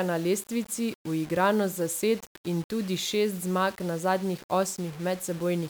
na lestvici, uigranost zasedb in tudi šest zmag na zadnjih osmih medsebojnih